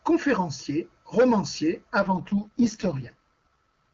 conférencier, romancier, avant tout historien.